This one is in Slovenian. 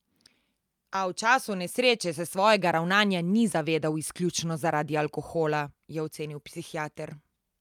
A v času nesreče se svojega ravnanja ni zavedal izključno zaradi alkohola, je ocenil psihiater.